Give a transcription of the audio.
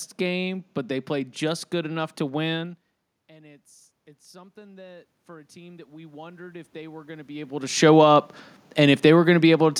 game, but they played just good enough to win. And it's it's something that for a team that we wondered if they were going to be able to show up and if they were going to be able to